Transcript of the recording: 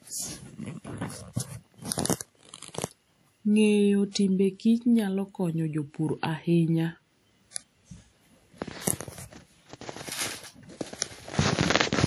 Ng'eyo timbe kich nyalo konyo jopur ahinya.